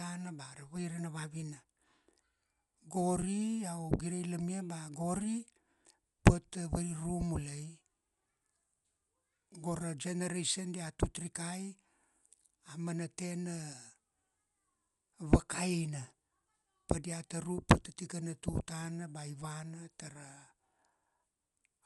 ba ra vaira na vavina. Gori iau gire ilamia ba gori pata variru mulai, go ra generation dia tut rikai a mana tena vakaina, pa dia ta ru pa ta tikai na tutana ba i vana ta ra